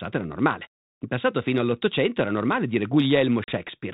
passato era normale. In passato fino all'Ottocento era normale dire Guglielmo Shakespeare.